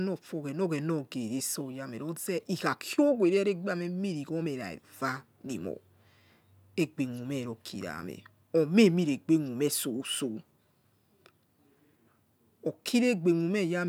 lo fue ofhena oghena oike seso yame ikha khogwere me mie inigwo me ra eva limo aigbe whueme lokira aime oregbe khueme soso ikhadola rukghiere okecigbe khiere yame